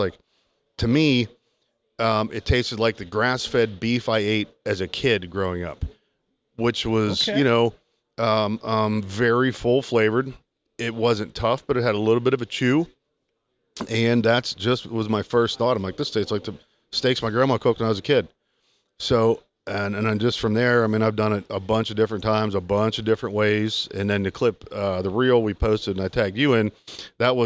like?" to me, um, it tasted like the grass-fed beef I ate as a kid growing up, which was okay. you know um, um, very full flavored. It wasn't tough, but it had a little bit of a chew, and that's just was my first thought. I'm like, this tastes like the steaks my grandma cooked when I was a kid. So and and then just from there, I mean, I've done it a bunch of different times, a bunch of different ways, and then the clip, uh, the reel we posted, and I tagged you in. That was